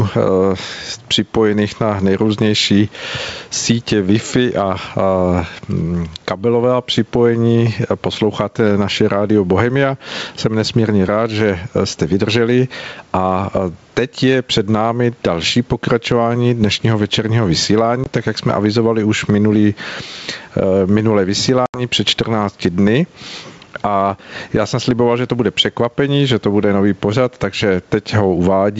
eh, připojených na nejrůznější sítě Wi-Fi a, mm, kabelové kabelová připojení, eh, posloucháte naše rádio Bohemia. Jsem nesmírně rád, že jste vydrželi a teď je před námi další pokračování dnešního večerního vysílání, tak jak jsme avizovali už minulý, minulé vysílání před 14 dny. A já jsem sliboval, že to bude překvapení, že to bude nový pořad, takže teď ho uvádím.